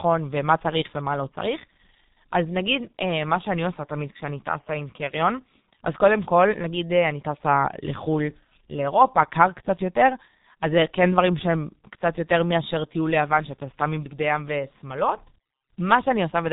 נכון ומה צריך ומה לא צריך. אז נגיד, אה, מה שאני עושה תמיד כשאני טסה עם קריון, אז קודם כל, נגיד אה, אני טסה לחו"ל, לאירופה, קר קצת יותר, אז זה כן דברים שהם קצת יותר מאשר טיול ליוון, שאתה סתם עם בגדי ים ושמלות. מה שאני עושה